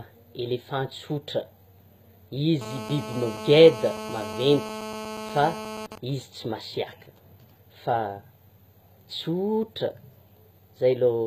éléphant tsotra, izy biby geda maventy fa izy tsy masiaka; fa tsotra! izay aloha